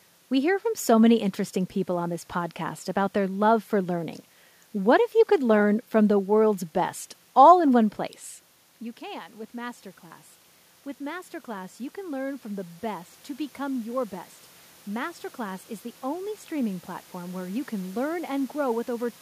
We hear from so many interesting people on this podcast about their love for learning what if you could learn from the world's best all in one place? You can with Masterclass. With Masterclass, you can learn from the best to become your best. Masterclass is the only streaming platform where you can learn and grow with over